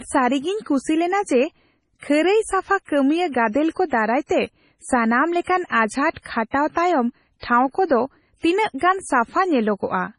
ᱥᱟᱹᱨᱤᱜᱤᱧ ᱠᱩᱥᱤ ᱞᱮᱱᱟ ᱡᱮ ᱠᱷᱟᱹᱨᱟᱹᱭ ᱥᱟᱯᱷᱟ ᱠᱟᱹᱢᱤᱭᱟᱹ ᱜᱟᱫᱮᱞ ᱠᱚ ᱫᱟᱨᱟᱭᱛᱮ ᱥᱟᱱᱟᱢ ᱞᱮᱠᱟᱱ ᱟᱡᱷᱟᱴ ᱠᱷᱟᱴᱟᱣ ᱛᱟᱭᱚᱢ ᱴᱷᱟᱣ ᱠᱚᱫᱚ ᱛᱤᱱᱟᱹᱜ ᱜᱟᱱ ᱥᱟᱯᱷᱟ ᱧᱮᱞᱚᱜᱼᱟ ᱾